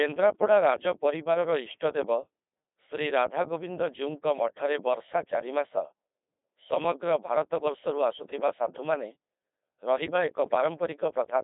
କେନ୍ଦ୍ରାପଡ଼ା ରାଜପରିବାରର ଇଷ୍ଟଦେବ ଶ୍ରୀ ରାଧାଗୋବିନ୍ଦ ଜୀଉଙ୍କ ମଠରେ ବର୍ଷା ଚାରିମାସ ସମଗ୍ର ଭାରତବର୍ଷରୁ ଆସୁଥିବା ସାଧୁମାନେ ରହିବା ଏକ ପାରମ୍ପରିକ ପ୍ରଥା